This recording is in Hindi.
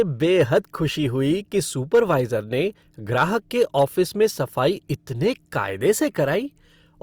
बेहद खुशी हुई कि सुपरवाइज़र ने ग्राहक के ऑफिस में सफाई इतने कायदे से कराई